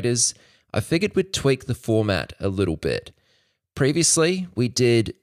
Traders, I figured we'd tweak the format a little bit. Previously, we did